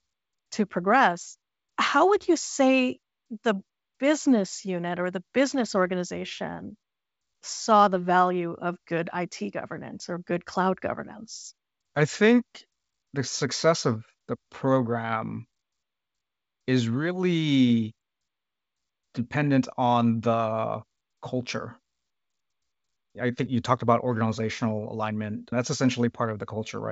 to progress, how would you say the business unit or the business organization saw the value of good IT governance or good cloud governance? I think the success of the program is really dependent on the culture. I think you talked about organizational alignment. That's essentially part of the culture, right?